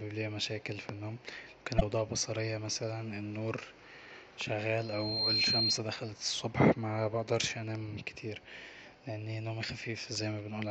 مشاكل في النوم لو كانت ضوضاء بصرية مثلا زي النور شغال أو الشمس دخلت الصبح ما بقدرش انام كتير لاني نومي خفيف زي ما بنقول